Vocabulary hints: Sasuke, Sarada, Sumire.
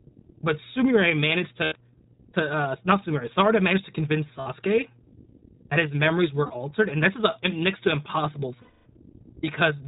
but Sumire managed to to uh, not Sumire. Sarada managed to convince Sasuke that his memories were altered, and this is a next to impossible thing because